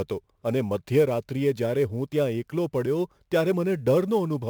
હતો અને મધ્યરાત્રિએ જ્યારે હું ત્યાં એકલો પડ્યો ત્યારે મને ડરનો અનુભવ